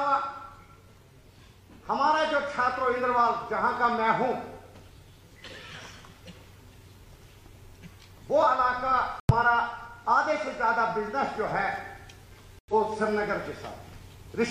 हमारा जो छात्र इंद्रवाल जहां का मैं हूं वो इलाका हमारा आधे से ज्यादा बिजनेस जो है वो श्रीनगर के साथ